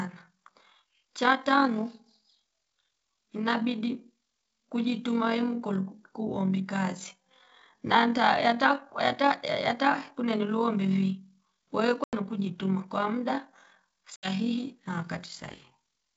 sana cha tano inabidi kujituma yomkolo kulok kuuk kuombi kazi nanta yata- yata- yata- yatakueni luo mbevi weukwe nuku kujituma kwa mdaa sahihi na wakati sahihi